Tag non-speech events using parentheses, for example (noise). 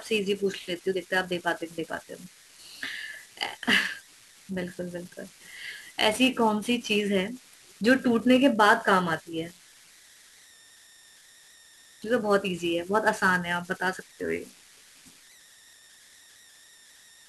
आपसे इजी पूछ लेती हूँ देखते हैं आप दे पाते हो, दे पाते हो (laughs) बिल्कुल बिल्कुल ऐसी कौन सी चीज है जो टूटने के बाद काम आती है ये तो बहुत इजी है बहुत आसान है आप बता सकते हो ये